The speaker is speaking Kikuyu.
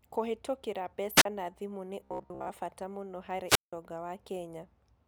Kũhĩtũkĩra mbeca na thimũ nĩ ũndũ wa bata mũno harĩ ũtonga wa Kenya.